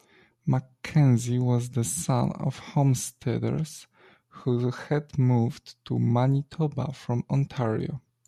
McKenzie was the son of homesteaders who had moved to Manitoba from Ontario.